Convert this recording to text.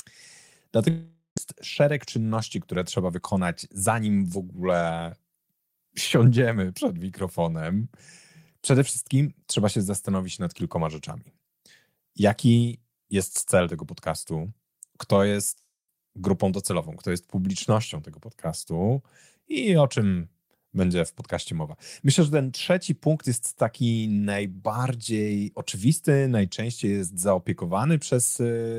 Dlatego, jest szereg czynności, które trzeba wykonać, zanim w ogóle siądziemy przed mikrofonem. Przede wszystkim trzeba się zastanowić nad kilkoma rzeczami. Jaki jest cel tego podcastu? Kto jest grupą docelową? Kto jest publicznością tego podcastu? I o czym będzie w podcaście mowa. Myślę, że ten trzeci punkt jest taki najbardziej oczywisty, najczęściej jest zaopiekowany przez y,